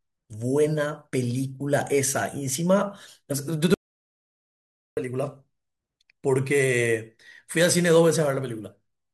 buena película esa. Y encima, es- yo tengo película, porque fui al cine dos veces a ver la película.